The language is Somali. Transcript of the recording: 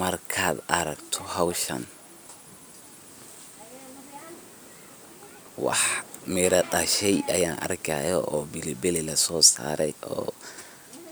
markat aragtoh hooshan, wax Meera dashay argayo oo [pilipili Kali laso saaray